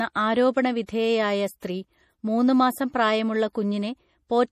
ആരോപണവിധേയയായ സ്ത്രീ മൂന്നുമാസം പ്രായമുള്ള കുഞ്ഞിനെ